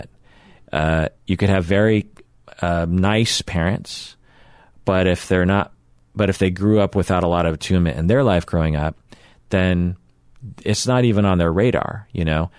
Uh, you could have very uh, nice parents, but if they're not, but if they grew up without a lot of attunement in their life growing up, then it's not even on their radar. You know,